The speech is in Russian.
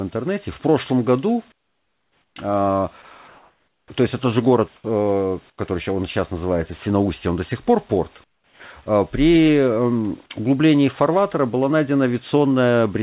интернете. В прошлом году, э, то есть это же город, э, который сейчас, он сейчас называется Свиноустье, он до сих пор порт. Э, при э, углублении фарватера была найдена авиационная